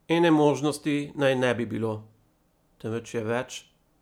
Ene možnosti naj ne bi bilo, temveč je več